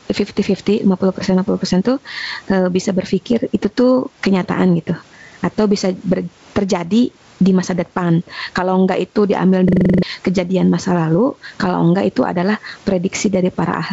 puluh lima puluh, lima puluh persen 50% tuh eh, bisa berpikir itu tuh kenyataan gitu. Atau bisa ber- terjadi di masa depan. Kalau enggak itu diambil kejadian masa lalu, kalau enggak itu adalah prediksi dari para ahli